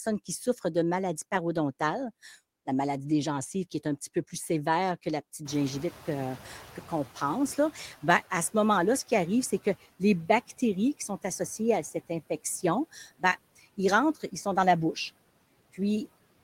personnes qui souffrent de maladies parodontales la maladie des gencives qui est un petit peu plus sévère que la petite gingivite qu'on que, qu'on pense, là, ben, à ce moment-là, ce qui arrive, c'est que les bactéries qui sont associées à cette infection, ben ils rentrent, ils sont dans la bouche. Puis,